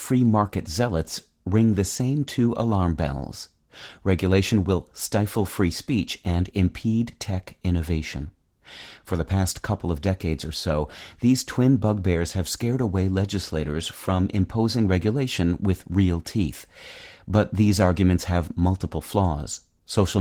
free market zealots ring the same two alarm bells. Regulation will stifle free speech and impede tech innovation. For the past couple of decades or so, these twin bugbears have scared away legislators from imposing regulation with real teeth. But these arguments have multiple flaws. Social